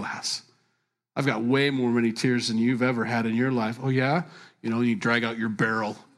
glass. I've got way more many tears than you've ever had in your life. Oh, yeah? You know, you drag out your barrel